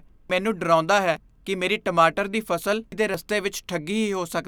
ਮੈਨੂੰ ਡਰਾਉਂਦਾ ਹੈ ਕਿ ਮੇਰੀ ਟਮਾਟਰ ਦੀ ਫ਼ਸਲ ਦੇ ਰਸਤੇ ਵਿੱਚ ਠੱਗੀ ਹੀ ਹੋ